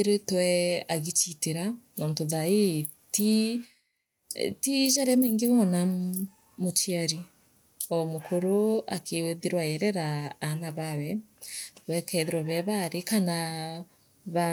neethiritwe agiichiitira antu thaai ti ti jaria maingi wonaa muchiari oo mukuru akiithirwa eereraa aana bawe baakethirwa bee baari kana